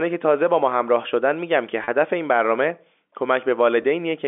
که تازه با ما همراه شدن میگم که هدف این برنامه کمک به والدینیه که